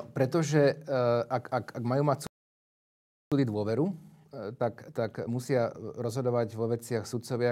pretože e, ak, ak, ak majú mať súdy dôveru, e, tak, tak musia rozhodovať vo veciach sudcovia, ktorí